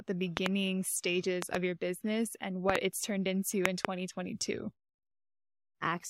the beginning stages of your business and what it's turned into in 2022.